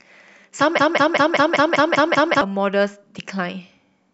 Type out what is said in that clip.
some a modest decline